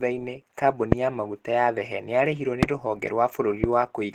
Thutha-inĩ kambuni ya maguta ya Thehe nĩ yarĩhirwo nĩ rũhonge rwa bũrũri rwa kuiga